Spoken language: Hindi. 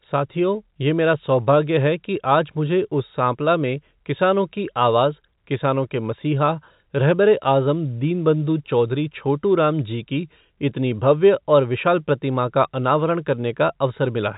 साथियों, ये मेरा सौभाग्य है कि आज मुझे उस सांपला में किसानों की आवाज़, किसानों के मसीहा, रहबरे आज़म दीनबंधु चौधरी छोटूराम जी की इतनी भव्य और विशाल प्रतिमा का अनावरण करने का अवसर मिला